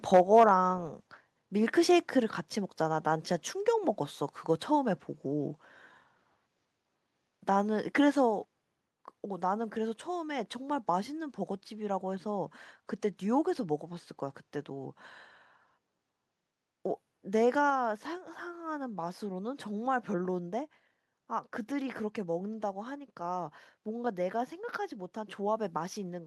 버거랑 밀크쉐이크를 같이 먹잖아. 난 진짜 충격 먹었어. 그거 처음에 보고. 나는, 그래서, 어, 나는 그래서 처음에 정말 맛있는 버거집이라고 해서 그때 뉴욕에서 먹어봤을 거야, 그때도. 어, 내가 상상하는 맛으로는 정말 별론데, 아, 그들이 그렇게 먹는다고 하니까 뭔가 내가 생각하지 못한 조합의 맛이 있는